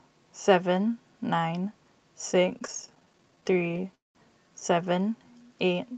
seven nine six three seven eight